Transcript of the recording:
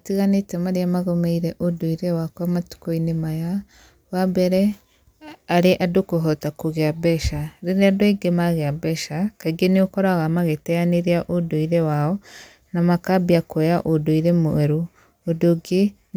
matiganĩte marĩa magomeire ũndũire wakwa matukũ-inĩ maya, wa mbere arĩ andũ kũhota kũgĩa mbeca. Rĩrĩa andũ aingĩ magĩa mbeca, kaingĩ nĩ ũkoraga magĩteanĩria ũndũire wao, na makambia kuoya ũndũire mwerũ. Ũndũ ũngĩ,